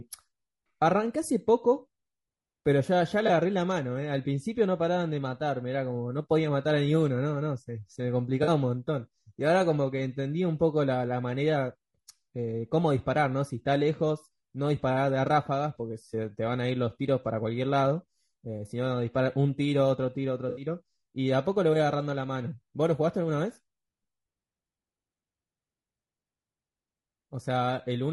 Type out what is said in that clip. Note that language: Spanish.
Arranqué hace poco, pero ya, ya le agarré la mano, ¿eh? Al principio no paraban de matarme, era como no podía matar a ni uno, no, no, se, se me complicaba un montón. Y ahora como que entendí un poco la, la manera eh, cómo disparar, ¿no? Si está lejos, no disparar de a ráfagas, porque se te van a ir los tiros para cualquier lado. Eh, si no, disparar un tiro, otro tiro, otro tiro. Y de a poco le voy agarrando la mano. ¿Vos lo jugaste alguna vez? O sea, el